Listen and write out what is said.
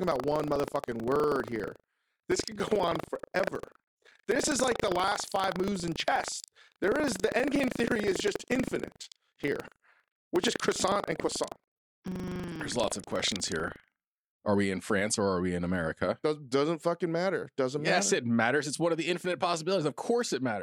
about one motherfucking word here. This could go on forever. This is like the last five moves in chess. There is the end game theory is just infinite here, which is croissant and croissant. Mm. There's lots of questions here. Are we in France or are we in America? Does, not fucking matter. Doesn't matter. Yes, it matters. It's one of the infinite possibilities. Of course it matters.